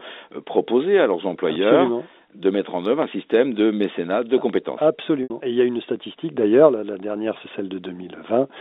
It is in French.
euh, proposer à leurs employeurs de mettre en œuvre un système de mécénat de ah, compétences. Absolument. Et il y a une statistique d'ailleurs, la, dernière c'est celle de 2020,